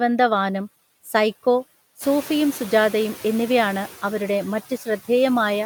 Chivantha Vaanam', 'Psycho', 'സൂഫിയും സുജാതയും' എന്നിവയാണ് അവരുടെ മറ്റ് ശ്രദ്ധേയമായ